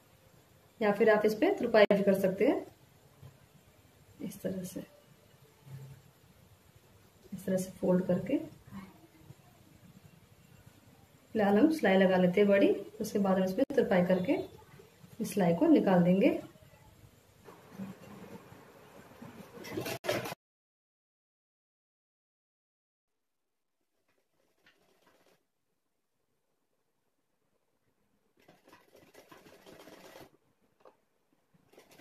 या फिर आप इस पर तुरपाई भी कर सकते हैं इस तरह से तरह से फोल्ड करके फिलहाल हम सिलाई लगा लेते हैं बड़ी उसके बाद हम इसमें तुरपाई करके इस सिलाई को निकाल देंगे